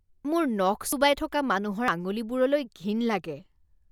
মোৰ নখ চোবাই থকা মানুহৰ আঙুলিবোৰলৈ ঘিণ লাগে।